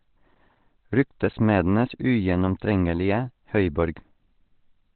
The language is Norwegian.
- ryktesmedenes ugjennomtrengelige høyborg.